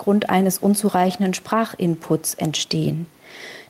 aufgrund eines unzureichenden Sprachinputs entstehen.